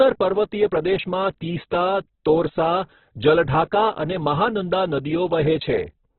પર્વતીય પ્રદેશમાં તીસ્તા, તોરસા, જલઢાકા અને મહાનંદા નદીઓ વહે છે.